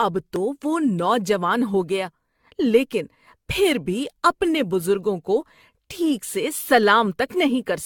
اب تو وہ نوجوان ہو گیا لیکن پھر بھی اپنے بزرگوں کو ٹھیک سے سلام تک نہیں کر